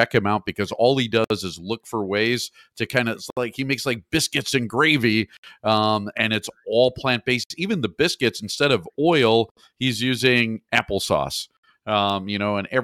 check him out because all he does is look for ways to kind of, it's like he makes like biscuits and gravy, um, and it's all plant based. Even the biscuits, instead of oil, he's using applesauce um, you know, and